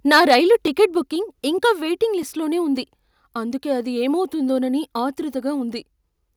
నా రైలు ticket booking ఇంకా వెయిటింగ్ లిస్ట్లోనే ఉంది అందుకే అది ఏమవుతుందోనని ఆత్రుతగా ఉంది.